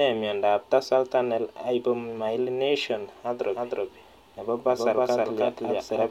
ne miondop tarsal tunnel hypomyelination , atrophy nepo basal ganglia ak